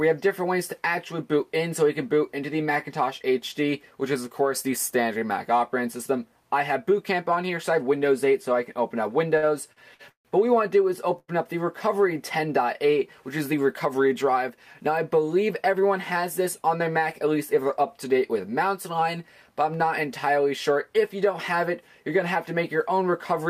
we have different ways to actually boot in so we can boot into the Macintosh HD, which is of course the standard Mac operating system. I have Boot Camp on here, so I have Windows 8, so I can open up Windows. But what we want to do is open up the Recovery 10.8, which is the recovery drive. Now, I believe everyone has this on their Mac, at least if they're up to date with Mountain Lion, but I'm not entirely sure. If you don't have it, you're going to have to make your own recovery